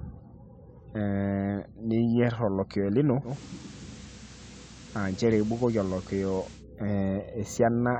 ee niyierr olokio lino aanchere ibukoki olokio esiana